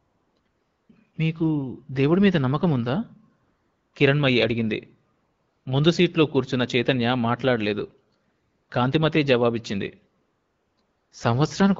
మీకు దేవుడి మీద నమ్మకం ఉందా కిరణ్మయ్యి అడిగింది ముందు సీట్లో కూర్చున్న చైతన్య మాట్లాడలేదు కాంతిమతే జవాబిచ్చింది సంవత్సరానికోసారి